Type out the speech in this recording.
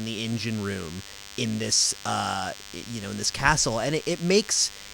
the engine room in this uh you know in this castle and it, it makes